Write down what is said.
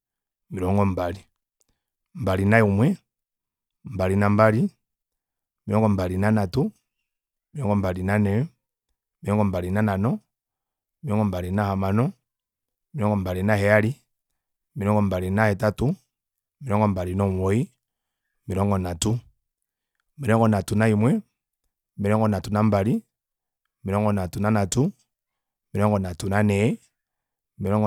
omilongo mbali omilongo mbali naimwe omilongo mbali nambali omilongo mbali nanhatu omilongo mbali nanhee omilongo mbali nanhano omilongo mbali nahamano omilongo mbali naheyali omilongo mbali nahetatu omilongo mbal nomugoyi omilongo nhatu omilongo nhatu naimwe omilongo nhatu nambali omilongo nhatu nanhatu omilongo nhatu nanhee omilongo